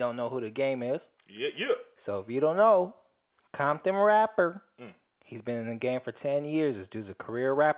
don't know who the game is. Yeah, yeah. So if you don't know, Compton rapper. Mm. He's been in the game for 10 years. This dude's a career rapper.